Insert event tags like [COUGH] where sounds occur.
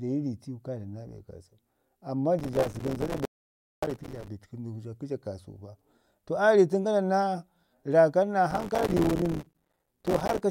dayi ai tiwu kaa dlama naa be kaasau, amman ja ja zəgəm zada be bai ii rut ku [UNINTELLIGIBLE] to ari tən ka dlamu naa raakan naa hankal riwu nən, to har ka